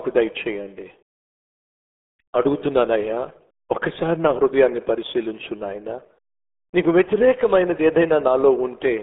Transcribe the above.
మాకు దయచేయండి అడుగుతున్నానయ్యా ఒకసారి నా హృదయాన్ని పరిశీలించు నాయన నీకు వ్యతిరేకమైనది ఏదైనా నాలో ఉంటే